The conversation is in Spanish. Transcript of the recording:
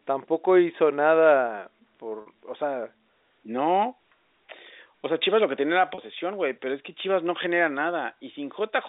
tampoco hizo nada por, o sea... No. O sea, Chivas lo que tiene la posesión, güey, pero es que Chivas no genera nada. Y sin JJ